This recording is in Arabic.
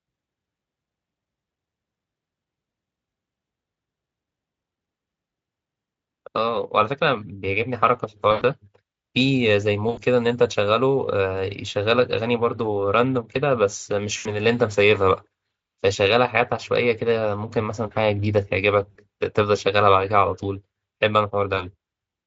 اه وعلى فكرة بيعجبني حركة في الحوار ده في زي مود كده ان انت تشغله آه، يشغلك اغاني برضو راندوم كده بس مش اللي انت مسيفها بقى فيشغلها حاجات عشوائية كده ممكن مثلا حاجة جديدة تعجبك ت- تفضل شغالها بعد كده على طول بحب انا الحوار ده أوي